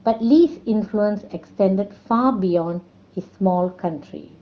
but Lee's influence extended far beyond his small country